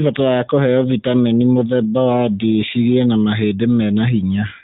cibataraga kũheo vitamini mũthemba wa D cigĩe na mahĩndi mena hinya.